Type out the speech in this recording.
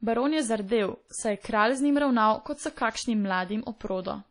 Baron je zardel, saj je kralj z njim ravnal kot s kakšnim mladim oprodo.